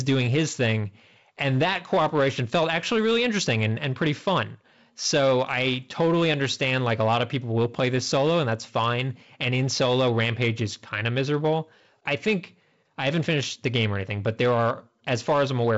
doing his thing and that cooperation felt actually really interesting and, and pretty fun so i totally understand like a lot of people will play this solo and that's fine and in solo rampage is kind of miserable i think i haven't finished the game or anything but there are as far as i'm aware